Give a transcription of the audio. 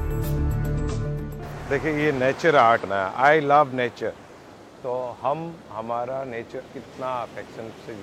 देखिए ये nature art बनाया आई लव नेचर तो हम हमारा नेचर कितना अफेक्शन से